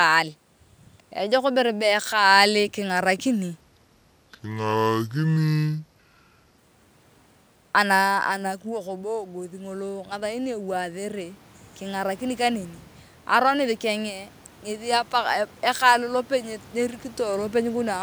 ekaal ejok ibere beee ekaal kingarakini ana anakiwok bo eegos ngolo ngathain ni ewothere kingarakini kaneni arounith keng eyei ekaal lope nyerekitae lope nyerai